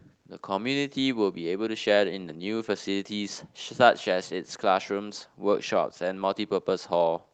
the community will be able to share in the new facilities such as its classrooms workshops and multipurpose hall